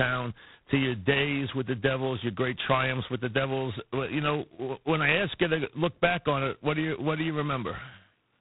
town, to your days with the Devils, your great triumphs with the Devils, you know, when I ask you to look back on it, what do you, what do you remember?